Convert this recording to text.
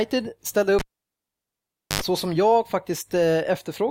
United ställde upp så som jag faktiskt eh, efterfrågade